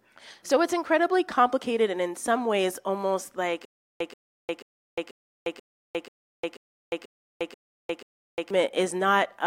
So it's incredibly complicated and in some ways almost like, movement is not